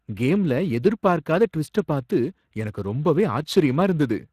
கேம்ல எதிர்பார்க்காத டுவிஸ்ட பாத்து எனக்கு ரொம்பவே ஆச்சரியமா இருந்துது.